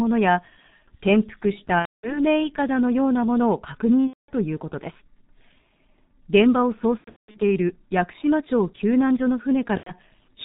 ものや転覆した命いかだのようなものを確認ということです現場を捜索している屋久島町救難所の船から